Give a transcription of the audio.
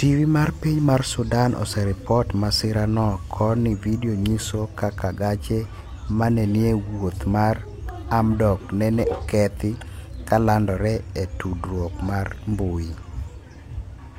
Tv mar piny mar sudan oseripot masira no koni video nyiso kaka gache. mane nie wouth mar hamdok nene okethi kalandore e tudruok mar mbui